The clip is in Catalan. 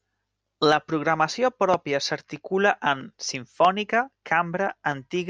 La programació pròpia s'articula en: simfònica, cambra, antiga,